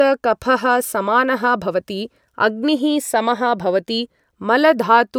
समानः भवति अग्निः समः भवति मल धातु